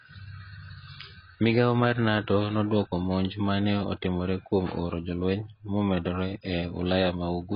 Migao mar niATO nodwoko monij ma ni e otimoreno kuom oro jolweniy momedore e Ulaya ma ugwe